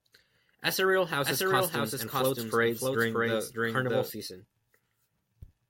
Acireale houses costumes and floats parades during the carnival season.